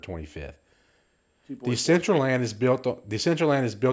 twenty fifth. Decentraland is built on Decentraland is built